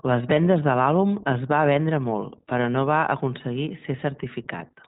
Les vendes de l'àlbum es va vendre molt, però no va aconseguir ser certificat.